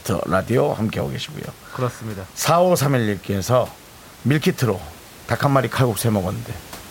미스터 라디오 함께하고 계시고요 그렇습니다 4531님께서 밀키트로 닭 한 마리 칼국수 해 먹었는데